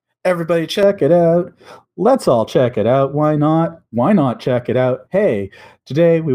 Everybody, check it out. Let's all check it out. Why not? Why not check it out? Hey, today we